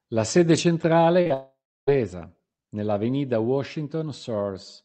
La sede centrale è Fortaleza, nell'Avenida Washington Soares.